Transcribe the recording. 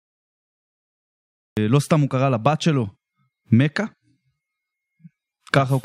אה, לא סתם הוא קרא לבת שלו מכה. ככה הוא